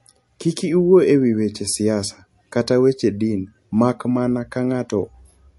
Kik iwuo e wi weche siasa kata weche din mak mana ka ng'ato